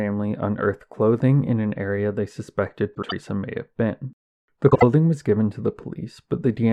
family unearthed clothing in an area they suspected Teresa may have been. The clothing was given to the police, but the